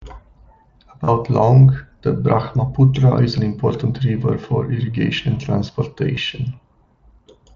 About long, the Brahmaputra is an important river for irrigation and transportation.